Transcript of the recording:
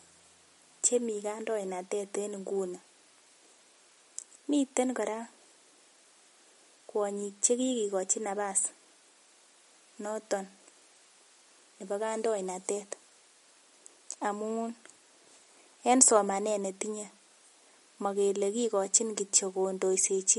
Chemi kandoinatet en Nguni miten kora kwonyik chekikochi napas noton nepo kandoinatet amun en somanet netinye mokele kityok kondoisechi